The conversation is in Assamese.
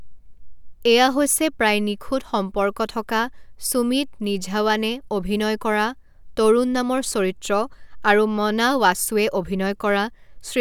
এয়া হৈছে প্ৰায় নিখুঁত সম্পৰ্ক থকা সুমিত নিঝাৱানে অভিনয় কৰা তৰুণ নামৰ চৰিত্ৰ আৰু মনা ৱাচুৱে অভিনয় কৰা